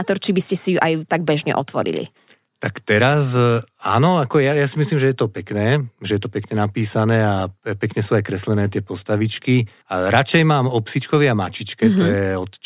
sinátor, či by ste si ju aj tak bežne otvorili? Tak teraz, e, áno, ako ja, ja si myslím, že je to pekné, že je to pekne napísané a pekne sú aj kreslené tie postavičky. A radšej mám o psičkovi a mačičke, mm-hmm. to mhm. je od